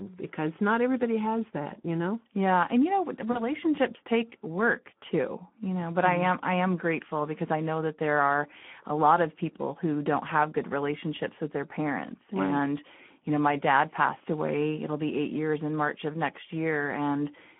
because not everybody has that, you know. Yeah, and you know, relationships take work too, you know. But mm. I mm-hmm. am I am grateful because I know that there are a lot of people who don't have good relationships with their parents, right. and you know, my dad passed away. It'll be eight years in March of next year, and